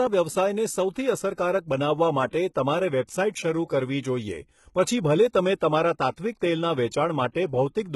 વ્યવસાયને સૌથી અસરકારક બનાવવા માટે, તમારે વેબસાઇટ શરૂ કરવી જોઈએ, પછી ભલે તમે તમારા તાત્ત્વિક તેલના વેચાણ માટે ભૌતિક